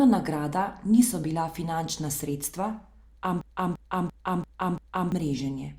nagrada niso bila finančna sredstva, ampak mreženje.